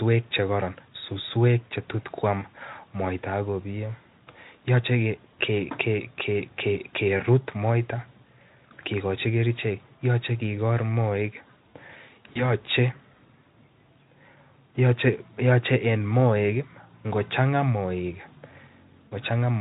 che koron suswek che tot kwam moita ak kobiyo. Yoche ke kerut moita kigochi kerichek yoche kigor moek yoche yoche en moek ii ngo changa